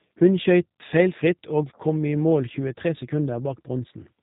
Hun skøyt feilfritt og kom i mål 23 sekunder bak bronsen.